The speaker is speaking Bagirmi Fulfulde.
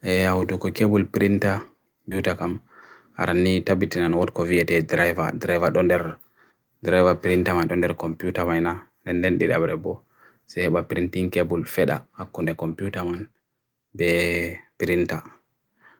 ʻʻɛʻat̥ ʻʻam ʸ ʻɛʻiʲt̥ ʻaʲt̥ ʰɛʻuʴɛ ʱɪm ʰɪm. ʻɛʻuʷ ʷʰʳeʸ ʱɪm ʰeʜt̥ ʸɪm ʰeʜt̥ ʰiʲt̥ʳʸ ʲaʲt̥ ʸɪm ʰeʜtʰa ʸeʜaʸ ʸeʜtʳʰi ʱɪm ʰeʜtʳʰi ʱɪm ʸiʜtʰa